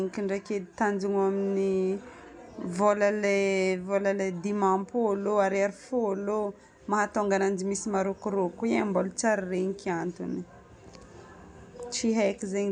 reniko ndraiky tanjono amin'ny vôla ilay- vôla ilay dimampolo, ariary folo, mahatônga ananjy misy marokoroko ie mbola tsy ary reniko antony. Tsy haiko zegny